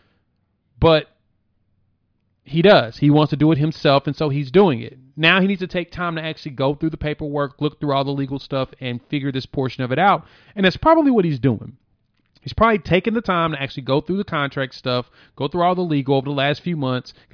But he does. He wants to do it himself, and so he's doing it. Now he needs to take time to actually go through the paperwork, look through all the legal stuff, and figure this portion of it out. And that's probably what he's doing. He's probably taken the time to actually go through the contract stuff, go through all the legal over the last few months, because